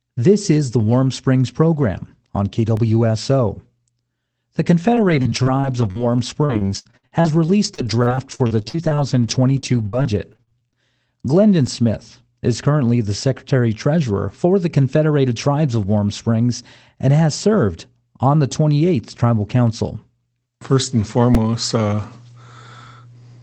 This is the Warm Springs program on KWSO. The Confederated Tribes of Warm Springs has released a draft for the 2022 budget. Glendon Smith is currently the Secretary Treasurer for the Confederated Tribes of Warm Springs and has served on the 28th Tribal Council. First and foremost, uh,